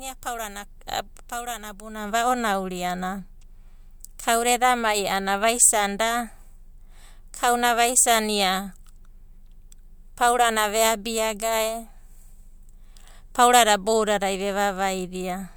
ia paurana abunana va'onauria a'ana, kauda eda mai a'ana vaisanida kauna vaisania paurana veobia gae, paurada boudadai ve vavai dia,